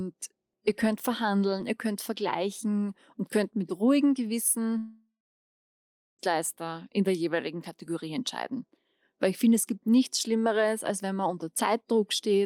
Ihr könnt verhandeln, ihr könnt vergleichen und könnt mit ruhigem Gewissen Dienstleister in der jeweiligen Kategorie entscheiden. Weil ich finde, es gibt nichts Schlimmeres, als wenn man unter Zeitdruck steht